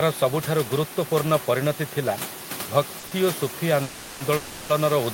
ସବୁଠାରୁ ଗୁରୁତ୍ୱପୂର୍ଣ୍ଣ ପରିଣତି ଥିଲା ଭକ୍ତି ଓ ସୁଫୀ ଆନ୍ଦୋଳନର